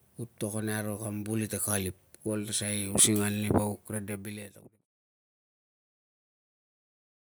Ku tokon aro kam vul ite kalip, ku ol ta sai usingan ni vauk rede bileke ta kute pasal aboro palau pulukai nei makasim ang using ko